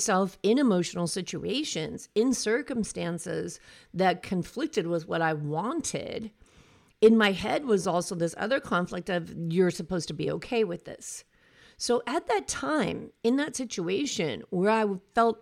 myself in emotional situations, in circumstances that conflicted with what I wanted, in my head was also this other conflict of you're supposed to be okay with this. So at that time, in that situation where I felt